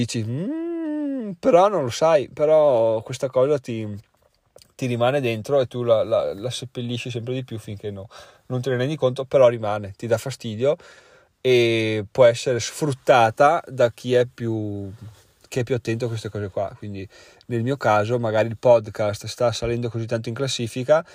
dici, mm, però non lo sai, però questa cosa ti, ti rimane dentro e tu la, la, la seppellisci sempre di più finché no, non te ne rendi conto, però rimane, ti dà fastidio e può essere sfruttata da chi è più che è più attento a queste cose qua. Quindi nel mio caso magari il podcast sta salendo così tanto in classifica